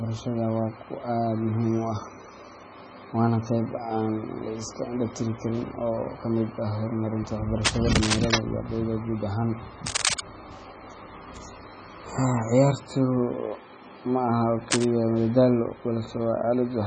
waxbarashada waa kuwo aad u muhiim ah, waana qayb aan la iska indho tiri karin oo ka mid ah horumarinta waxbarashada dhallinyarada iyo ardayda guud ahaan. Ciyaartu ma aha oo keliya madadaalo, balse waa aalad